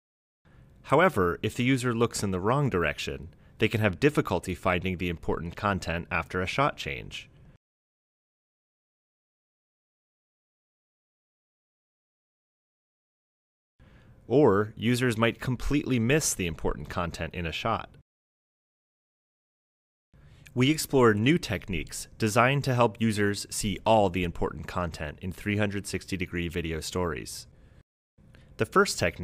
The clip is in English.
However, if the user looks in the wrong direction, they can have difficulty finding the important content after a shot change. Or users might completely miss the important content in a shot. We explore new techniques designed to help users see all the important content in 360 degree video stories. The first